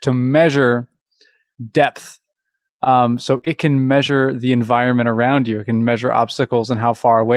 to measure depth. Um, so it can measure the environment around you, it can measure obstacles and how far away